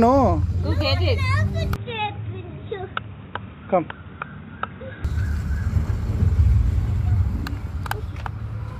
no. Go get it. Come.